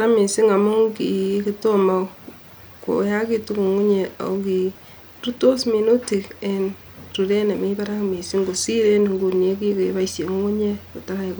missing amu kitomo koyakitun ngungunyek ako kii kirurtos minutik en ruret nemi barak missing kosir en inguni yekikeboishen ngungunyek kotagai